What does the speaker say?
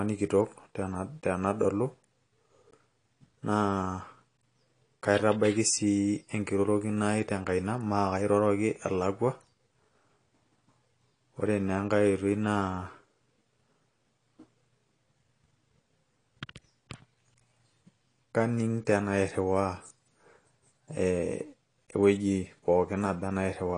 kitok tenadolu naa kitabaiki sii enkirorokino ai tenkaina maa kairoroki alakua ore naa enkay oitoi naa kaning tenairriwaa ee ewueji pookin naba nairriwaa.